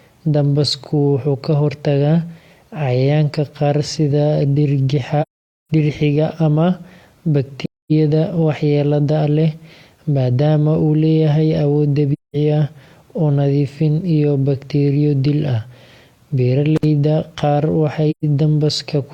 dambaska wuxuu ka hortagaa cayayaanka qaar sida diir gacmaha, dixiriga, ama bakteeriyada waxyeellada leh, maadaama uu leeyahay awood dabiici ah oo nadiifin iyo baktcteria-dil ah. Beeraleyda qaar waxay dambaska ku